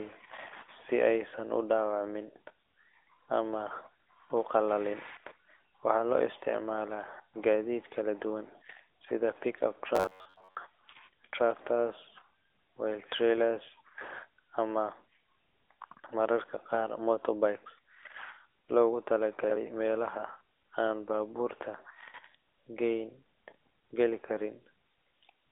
si aysan u dhaawacmin ama u qalalin. Waxaa loo isticmaalaa gaadiid kala duwan sida pick-up trucks, tractors with trailers, ama mararka qaar motorbikes loogu talagalay meelaha aan baabuurka weyn geli karin.